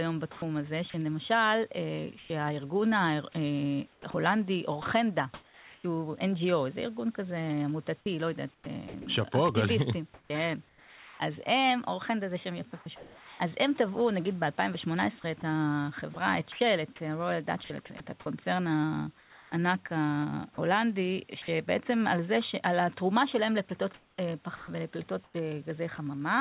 היום בתחום הזה, שלמשל, אה, שהארגון ההולנדי אה, אורחנדה, שהוא NGO, זה ארגון כזה עמותתי, לא יודעת, אה, שפו, אקטיביסטים, כן. אז הם, אורחנדה זה שם יפה פשוט. אז הם תבעו, נגיד ב-2018, את החברה, את של, את רויאל דאצ'ל, את, את הקונצרן הענק ההולנדי, שבעצם בעצם על זה, שעל התרומה שלהם לפליטות, אה, לפליטות אה, גזי חממה,